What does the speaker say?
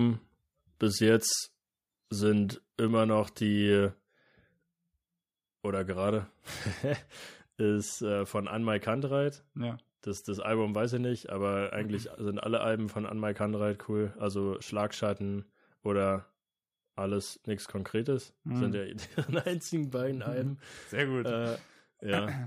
bis jetzt sind immer noch die oder gerade ist äh, von Anmai Kantreit. Ja. Das, das Album weiß ich nicht, aber eigentlich mhm. sind alle Alben von Anmai Kantreit cool. Also Schlagschatten oder alles nichts Konkretes mhm. sind ja deren einzigen beiden mhm. Alben. Sehr gut. Äh, ja,